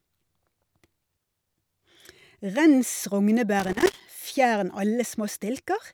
Rens rognebærene , fjern alle små stilker